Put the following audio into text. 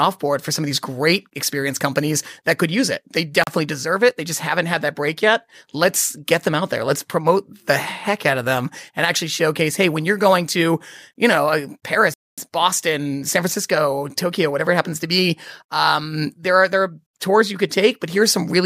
off board for some of these great experience companies that could use it. They definitely deserve it. They just haven't had that break yet. Let's get them out there. Let's promote the heck out of them and actually showcase, hey, when you're going to, you know, uh, Paris, Boston, San Francisco, Tokyo, whatever it happens to be, um, there are there are tours you could take, but here's some really